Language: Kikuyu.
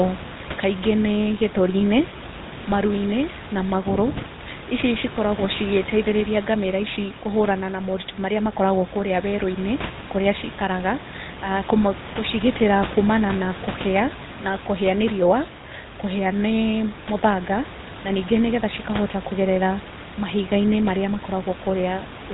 kaingĩ nĩ gĩthũri-inĩ, maru-inĩ, na magũrũ, ici cikoragwo cigĩteithĩrĩria ngamĩra ici kũhũrana na maũrĩtũ marĩa makoragwo kũũria werũ-inĩ, kũrĩa ciikaraga , gũcigitĩra kuumana na kũhĩa, na kũhĩa nĩ riũa, kũhĩa nĩ mũthanga, na ningĩ nĩ getha cikahota kũgerera mahiga-inĩ marĩa makoragwo kũũrĩa